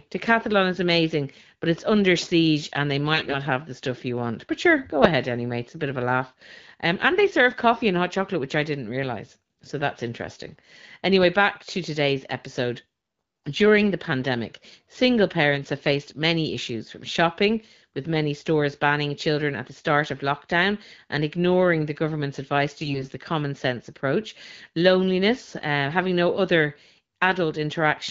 decathlon is amazing, but it's under siege and they might not have the stuff you want. But sure, go ahead anyway, it's a bit of a laugh. Um, and they serve coffee and hot chocolate, which I didn't realize. So that's interesting. Anyway, back to today's episode. During the pandemic, single parents have faced many issues from shopping, with many stores banning children at the start of lockdown and ignoring the government's advice to use the common sense approach, loneliness, uh, having no other adult interaction